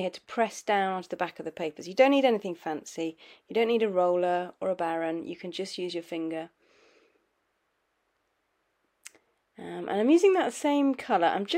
here to press down onto the back of the papers. You don't need anything fancy. You don't need a roller or a baren. You can just use your finger. Um, and I'm using that same colour. I'm